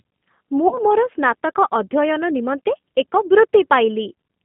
ମୁଁ ମୋର ସ୍ନାତକ ଅଧ୍ୟୟନ ନିମନ୍ତେ ଏକ ବୃତ୍ତି ପାଇଲି।